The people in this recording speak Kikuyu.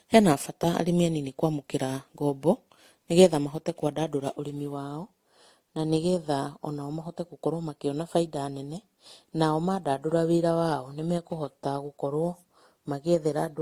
Hena bata arĩmi anini kwamũkĩra ngombo, nĩgetha mahote kwandandũra ũrĩmi wao, na nĩgetha onao mahote gũkorwo makĩona bainda nene, nao mandandũra wĩra wao nĩmekũhota gũkorwo magĩethera andũ